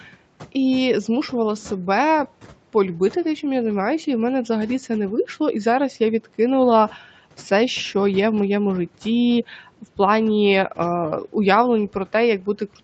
і змушувала себе полюбити те, чим я займаюся, і в мене взагалі це не вийшло. І зараз я відкинула все, що є в моєму житті, в плані е, уявлень про те, як бути крутою